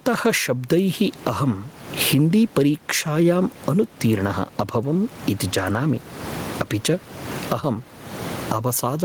शब्दैः अहं हिन्दीपरीक्षायाम् अनुत्तीर्णः अभवम् इति जानामि अपि च अहम् अवसादम्